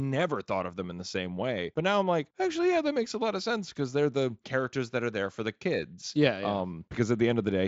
never thought of them in the same way. But now I'm like, actually, yeah, that makes a lot of sense because they're the characters that are there for the kids. Yeah, yeah. Um, because at the end of the day,